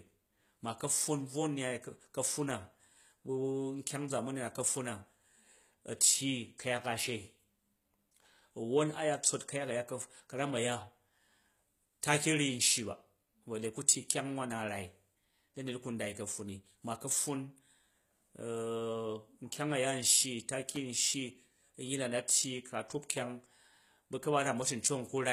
ma kapffun bvo nnyai kapffun na bu nkyang nzaan ba na kapffun na a tyyi kuyak a shai, awwon a ya tsot u kuyak aya kaf, karam aya taki ra nshyi ba bali ku tyyi kyang wan na u rai du kun dai kapffun ni ma kapffun nkyang aya nshyi, taki nshyi nyyi na na tyyi ka tup kyang bu kabaram bauncong ku